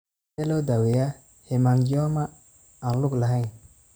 Sidee loo daweeyaa hemangioma aan ku lug lahayn?